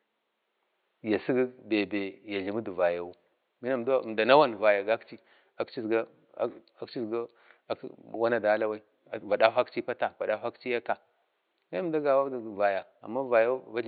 ya sigig bebe ya jlamidu vayuu bina mda nawan vaya gagchi akchi izga wana dala bai va dawakchi pata vadakwakchi a ka ai mda gawa dik vaya amma va